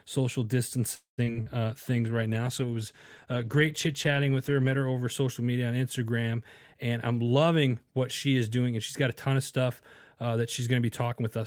social distancing uh, things right now. So it was great chit chatting with her. Met her over social media on Instagram, and I'm loving what she is doing. And she's got a ton of stuff. Uh, that she's going to be talking with